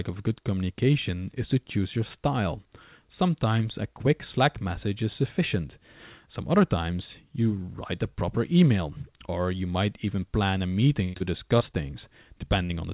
of good communication is to choose your style. Sometimes a quick Slack message is sufficient. Some other times, you write a proper email, or you might even plan a meeting to discuss things, depending on the